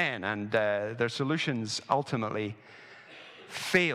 men, and uh, their solutions ultimately failed.